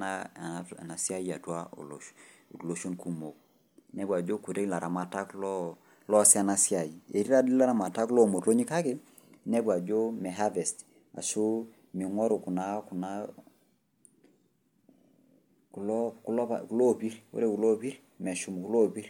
enasiai atua olosho, iloshon kumok inepu ajo kuti ilaramatak looas ena siai. Etii taadii laramatak loomotonyi kake inepu ajoo meihavest ashuu meing'oru kunaa, kuna kuloopirr , ore kuloopirr meshum kuloopirr